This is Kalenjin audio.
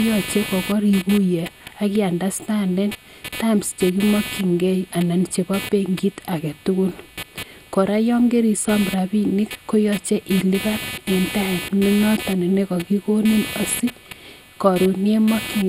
koyoche kokoriguye ak eunderstanden terms chegimokyingen en benkit agetugun, kora yonkerisom rabinik koyoche iliban en [cstime negogigonin asikorun yemokyigen